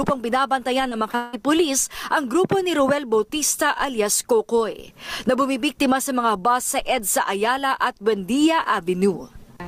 grupong binabantayan ng Makati Police ang grupo ni Ruel Bautista alias Kokoy na bumibiktima sa mga bus sa EDSA Ayala at Buendia Avenue.